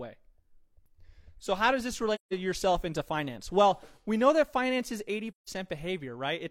way. So, how does this relate to yourself into finance? Well, we know that finance is 80% behavior, right? It's